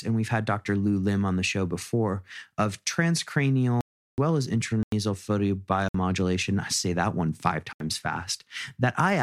and we've had Dr. Lew Lim on the show before, of transcranial well as intranasal photobiomodulation. I say that one five times fast that I